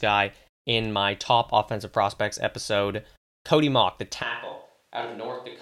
guy in my top offensive prospects episode Cody Mauch, the tackle out of North